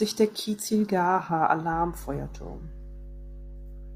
sich der Kizilgaha-Alarmfeuerturm.